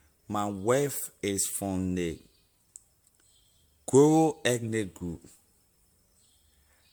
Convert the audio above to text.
my wife is from ley grebo ethnic group